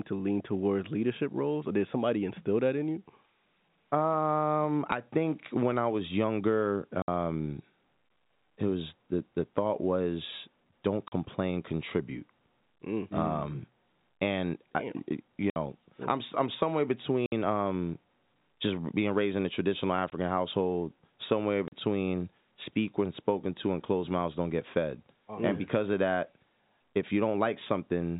to lean towards leadership roles, or did somebody instill that in you? Um, I think when I was younger, um, it was the the thought was don't complain, contribute. Mm-hmm. Um, and I, you know, I'm I'm somewhere between um, just being raised in a traditional African household, somewhere between speak when spoken to and closed mouths don't get fed. Oh, and because of that, if you don't like something,